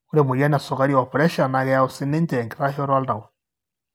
ore emoyian esukari opressure na keyau sininche enkitashoto oltau.